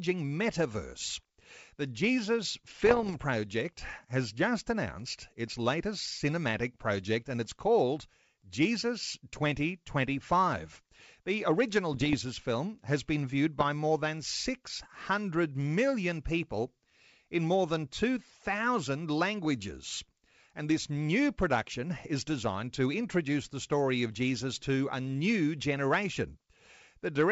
metaverse. The Jesus Film Project has just announced its latest cinematic project, and it's called Jesus 2025. The original Jesus film has been viewed by more than 600 million people in more than 2,000 languages. And this new production is designed to introduce the story of Jesus to a new generation. The